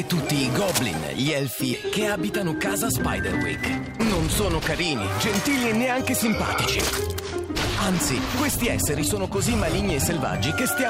tutti i goblin, gli elfi che abitano casa Spiderwick. Non sono carini, gentili e neanche simpatici. Anzi, questi esseri sono così maligni e selvaggi che stiamo